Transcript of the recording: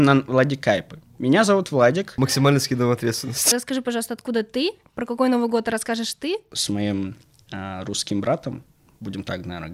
гомнан Владикайпы. Меня зовут Владик. Максимально скидываем ответственность. Расскажи, пожалуйста, откуда ты? Про какой Новый год расскажешь ты? С моим э, русским братом будем так, наверное,